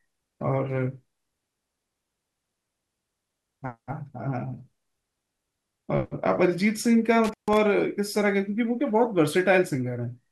और हाँ हाँ और आप अरिजीत सिंह का और किस तरह के क्योंकि वो क्या बहुत वर्सेटाइल सिंगर हैं